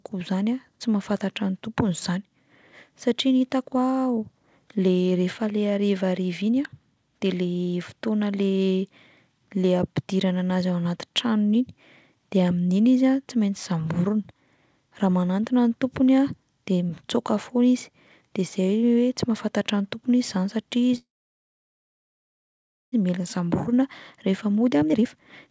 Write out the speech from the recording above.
akoho zany a tsy mahafantatra ny tompony izany, satria ny hitako a le rehefa le harivariva iny a, de le fotoana le- le ampidirana anazy ao anaty tranony iny, de amin'iny izy a tsy maintsy samborina, raha manantona ny tompony a, de mitsoaka foana izy, de zay 'lay hoe tsy mahafantatra ny tompony izy zany satria izy mila samborina rehefa mody amin'ny hariva.